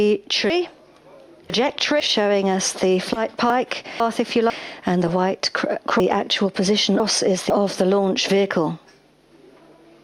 trajectory, showing us the flight path, if you like, and the white cr cross is the actual position of the launch vehicle.